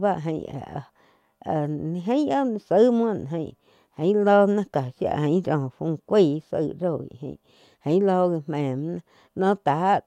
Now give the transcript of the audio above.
la chai tsaí ain shía la ni gá joh náh záh fu go shía lá ni gá ná záh lau aig ni gá